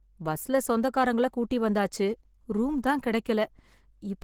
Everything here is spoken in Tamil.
பஸ்ல சொந்தகாரங்களை கூட்டி வந்தாச்சு. ரூம் தான் கிடைக்கல. இப்ப